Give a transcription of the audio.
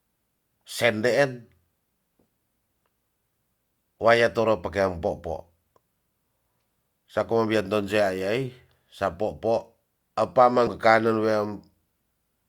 sendeen waya toro pekeen popo sako wian tonsea ayai sa popo a pamen bekanen wem